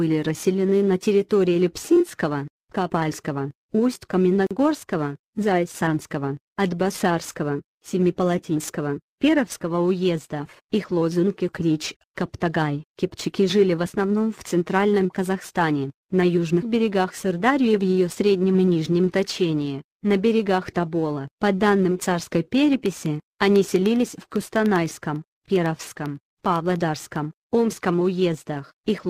были расселены на территории Лепсинского, Капальского, Усть-Каменогорского, Зайсанского, Адбасарского. Семипалатинского, Перовского уездов. Их лозунг и крич «Каптагай». Кипчаки жили в основном в центральном Казахстане, на южных берегах Сырдарьи в ее среднем и нижнем течении, на берегах Тобола. По данным царской переписи, они селились в Кустанайском, Перовском, Павлодарском, Омском уездах. Их